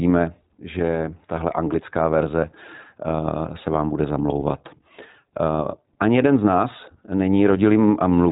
věříme, že tahle anglická verze se vám bude zamlouvat. Ani jeden z nás není rodilým a